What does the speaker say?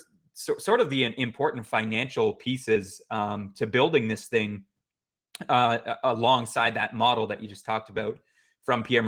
so, sort of the important financial pieces um, to building this thing uh, alongside that model that you just talked about from Pierre